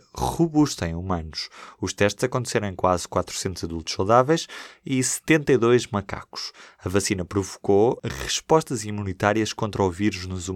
robusta em humanos. Os testes aconteceram em quase 400 adultos saudáveis e 72 macacos. A vacina provocou respostas imunitárias contra o vírus nos